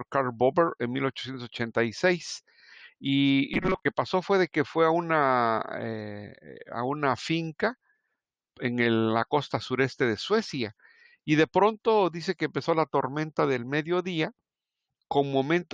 Carl Bober en 1886. Y, lo que pasó fue de que fue a una, a una finca en la costa sureste de Suecia y de pronto dice que empezó la tormenta del mediodía con momentos